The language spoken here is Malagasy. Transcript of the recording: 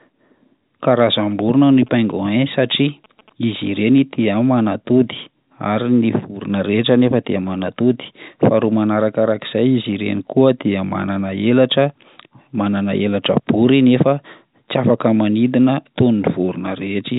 karazam-borona ny pingouin satria izy ireny dia manatody ary ny vorona rehetra anefa dia manatody, faharoa manarakarak'izay izy ireny koa dia manana helatra, manana helatra bory nefa tsy afaka manidina toy ny vorona rehetra